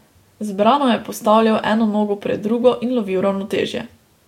Zbrano je postavljal eno nogo pred drugo in lovil ravnotežje.